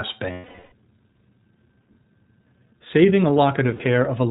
band. Saving a locket of hair of a